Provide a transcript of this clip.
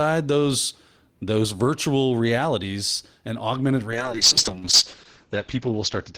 those those virtual realities and augmented reality systems that people will start to